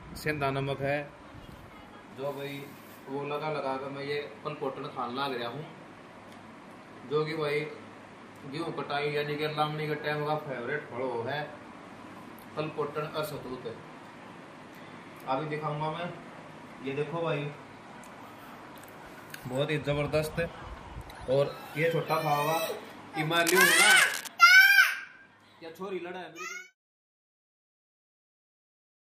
सेंधा नमक है जो भाई वो लगा लगा कर मैं ये पल पोटन खान लाग रहा हूँ जो कि भाई गेहूँ कटाई यानी कि लामनी का टाइम का फेवरेट फल वो है पल पोटन और है अभी दिखाऊंगा मैं ये देखो भाई बहुत ही ज़बरदस्त है और ये छोटा था हुआ कि मैं ना क्या छोरी लड़ा है मेरी बिल्ला कैमरा